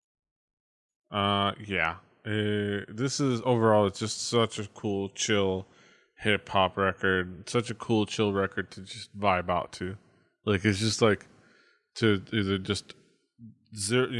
Uh, yeah. Uh, this is overall, it's just such a cool, chill hip hop record. Such a cool, chill record to just vibe out to. Like, it's just like to either just zero, you